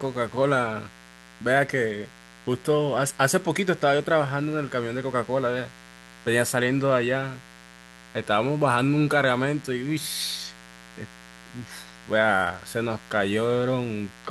Coca-Cola, vea que justo hace, hace poquito estaba yo trabajando en el camión de Coca-Cola, vea. Venía saliendo de allá, estábamos bajando un cargamento y uy, es- uf, vea, se nos cayeron